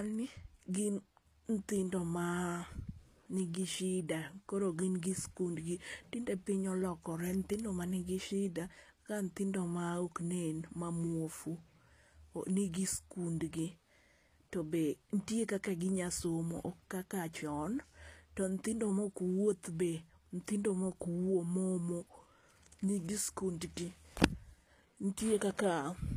chalni gin nyithindo maa nigi shida koro gin gi skundgi. Tinde piny olokore nyithindo manigi shida ka nyithindo ma ok nen ma muofu nigi skundgi to be nitie kaka gi nya somo ok kaka chon. To nyithindo ma ok wuoth be nyithindo maok wuo momo nigi skundgi. Nitie kaka